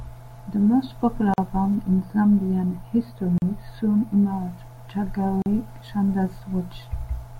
The most popular band in Zambian history soon emerged, Jaggari Chanda's Witch.